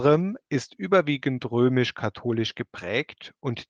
Horrem ist überwiegend römisch-katholisch geprägt und